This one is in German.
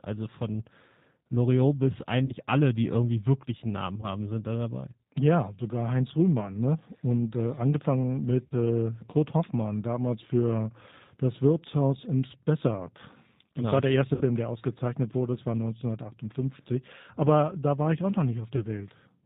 Also von Loriot bis eigentlich alle, die irgendwie wirklichen Namen haben, sind da dabei. Ja, sogar Heinz Rühmann, ne? Und äh, angefangen mit äh, Kurt Hoffmann, damals für das Wirtshaus im Spessart. Das genau. war der erste Film, der ausgezeichnet wurde, das war 1958. Aber da war ich auch noch nicht auf der Welt.